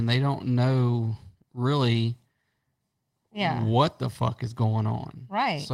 they don't know really yeah. what the fuck is going on? Right.